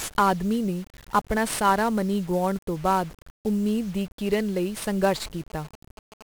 ਆਦਮੀ ਨੇ ਆਪਣਾ ਸਾਰਾ ਮਨੀ ਗੁਆਉਣ ਤੋਂ ਬਾਅਦ ਉਮੀਦ ਦੀ ਕੀਰਨ ਲਈ ਸੰਘਰਸ਼ ਕੀਤਾ।